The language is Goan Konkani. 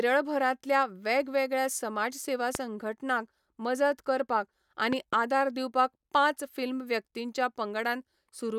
केरळभरांतल्या वेगवेगळ्या समाजसेवा संघटनांक मजत करपाक आनी आदार दिवपाक पांच फिल्म व्यक्तींच्या पंगडान सुरू